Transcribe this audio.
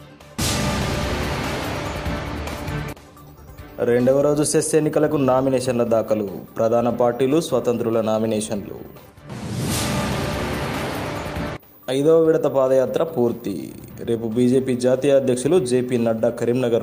రెండవ రోజు సెస్ ఎన్నికలకు నామినేషన్ల దాఖలు ప్రధాన పార్టీలు స్వతంత్రుల నామినేషన్లు ఐదవ విడత పాదయాత్ర పూర్తి రేపు బీజేపీ జాతీయ అధ్యక్షులు జేపీ నడ్డా కరీంనగర్లో